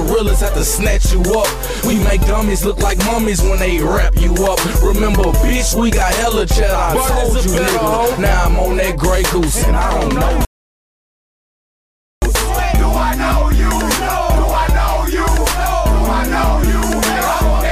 gorillas have to snatch you up. We make dummies look like mummies when they wrap you up. Remember, bitch, we got hella cheddar. I told you, nigga. Now I'm on that Grey Goose, and I don't know you,